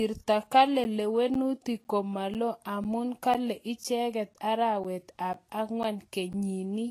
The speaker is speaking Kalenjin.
kele lewenutik komakoloo amu kale icheket arawet ap angwan kenyini